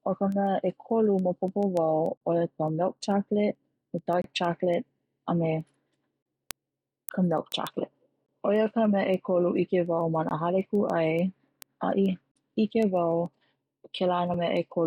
o ka mea ʻekolu maopopo wau ʻoia ka Milk chocholate, white chocholate a me ka milk chocolate, ʻoia ka mea ʻekolu ʻike wau ma na hale kuʻai, a i ʻike wau kela na mea ʻekolu